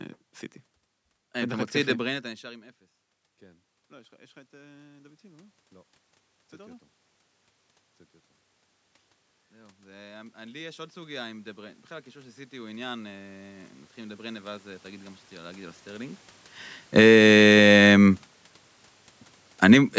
סיטי. אתה מוציא את בריין אתה נשאר עם אפס. כן. לא, יש לך את דוד סילבה, לא? לא. הוצאתי אותו? הוצאתי אותו. זהו, זה, לי יש עוד סוגיה עם דה בריינה, בכלל הקישור של סיטי הוא עניין, אה, נתחיל עם דה בריינה ואז אה, תגיד גם מה שצריך להגיד על סטרלינג. אה, אני,